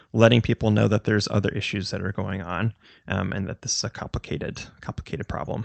letting people know that there's other issues that are going on um, and that this is a complicated, complicated problem.